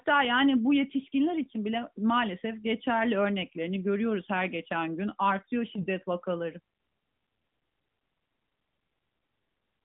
yani bu yetişkinler için bile maalesef geçerli örneklerini görüyoruz her geçen gün. Artıyor şiddet vakaları.